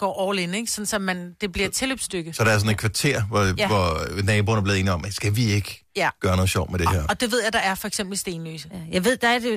går all in, ikke? Sådan, så man, det bliver et tilløbsstykke. Så der er sådan et kvarter, hvor, ja. hvor naboerne er blevet enige om, at skal vi ikke ja. gøre noget sjovt med det her? Og, og det ved jeg, der er for eksempel i Stenløse. jeg ved, der, er et,